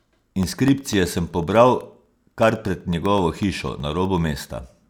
Inskripcije sem pobral kar pred njegovo hišo na robu mesta.